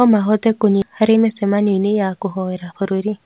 mahote kũnyitanĩra harĩ mĩcemanio-inĩ ya kũhoera bũrũri.